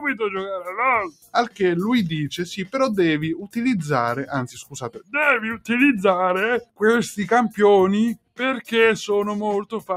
subito a giocare a LOL. Al che lui dice, sì, però devi utilizzare, anzi scusate, devi utilizzare questi campioni perché sono molto